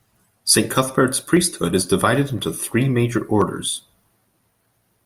Saint Cuthbert's priesthood is divided into three major orders.